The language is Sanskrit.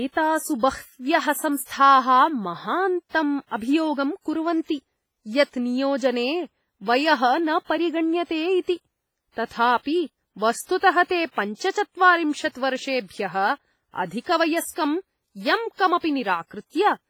एतासु बह्व्यः संस्थाः महान्तम् अभियोगं कुर्वन्ति यत् नियोजने वयः न परिगण्यते इति, तथापि वस्तुतः ते पञ्चचत्वारिंशत् वर्षेभ्यः अधिकवयस्कं यं कमपि निराकृत्य